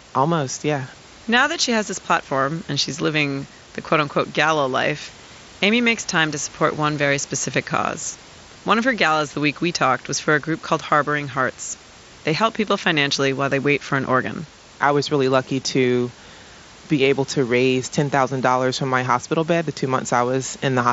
Almost, yeah. Now that she has this platform and she's living the quote unquote gala life, Amy makes time to support one very specific cause. One of her galas the week we talked was for a group called Harboring Hearts. They help people financially while they wait for an organ. I was really lucky to be able to raise $10,000 from my hospital bed the two months I was in the